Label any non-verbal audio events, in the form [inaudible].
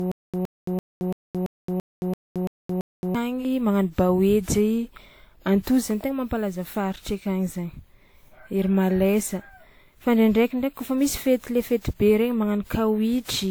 akagny magnano bahoejy, antosy zany tegna mampalaza faritra akagny zany, [noise] ery malesa, fa ndraindraiky ndraiky kaofa misy fety le fety be regny magnano kawitry,